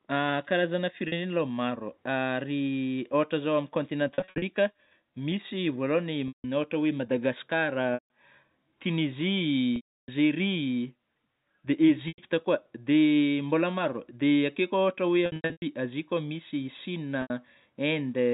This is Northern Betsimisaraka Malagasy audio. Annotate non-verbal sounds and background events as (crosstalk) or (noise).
(hesitation) karazana firenena alôha maro, (hesitation) ary ôhatry zao amin'ny kôntinanta Afrique misy vôalôhany (hesitation) ôhatry oe Madagasikara, Tunisie, Algerie ,dia Egypte koa de mbola maro, de key koa ôhatry oe amin'gna Azia, Azia koa misy Chine, Inde,